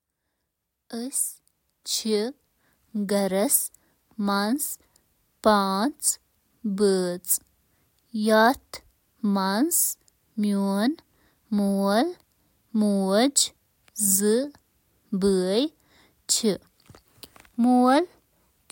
مٲل تٔمۍ سٕنٛز وٲنٛس،